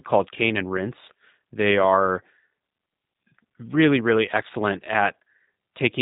called Cane and Rinse. They are really, really excellent at taking